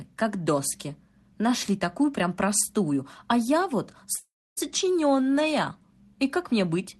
как доски. Нашли такую прям простую, а я вот сочиненная. И как мне быть?»